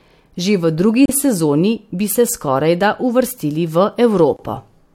Že v drugi sezoni bi se skorajda uvrstili v Evropo.